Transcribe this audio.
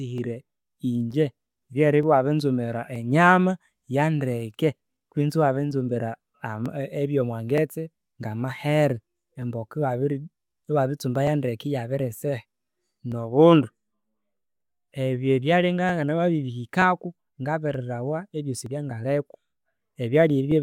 owasihire ingye, ryeribya iwabirinzumbira enyama ya ndeke kwinzi iwabiri nzumbira ngebya mwangetse nga mahere emboka iwa- emboka iwabiritsumbayo ndeke iya birisiha no bundu. Ebyo byalhya ngabya namabiribihikako, ngabirirawa ebyosi ebyangaliko. Ebyalya ebi